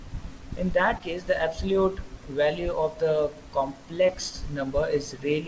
In that case, the absolute value of the complex number is